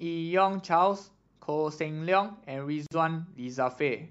Yi Yong Charles Koh Seng Leong and Ridzwan Dzafir